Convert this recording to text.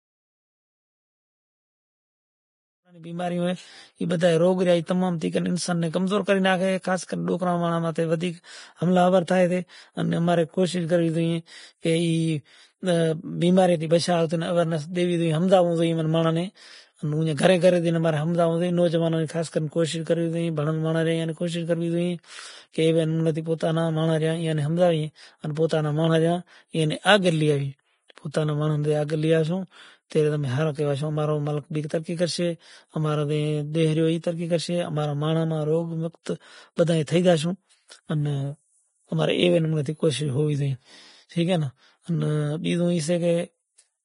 مایاپتی